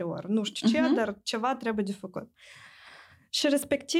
interior. Nu știu ce, uh-huh. dar ceva trebuie de făcut. Și respectiv,